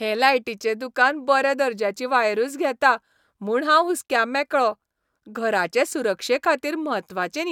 हें लायटीचें दुकान बऱ्या दर्ज्याची वायरूच घेता म्हूण हांव हुस्क्यामेकळो. घराचे सुरक्षे खातीर म्हत्वाचें न्ही